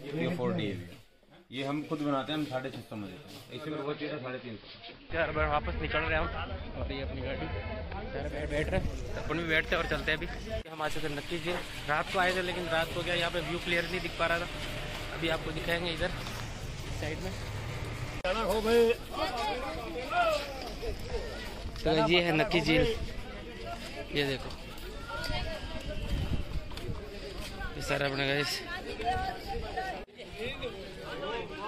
ये four D ये हम खुद बनाते हैं हम साढ़े छः सौ में देते हैं इसमें अगर वो चीज़ है साढ़े तीन सौ यार मैं वापस निकल रहे हूँ और ये अपनी गाड़ी सर बैठ रहे तो अपन भी बैठते और चलते हैं अभी हम आ चुके नक्की जी रात को आए थे लेकिन रात को क्या यहाँ पे व्यू क्लियर नहीं दिख पा रहा था अभी आपको दिखाएंगे इधर साइड में तो ये है नक्की झील ये देखो ये सारा अपना गैस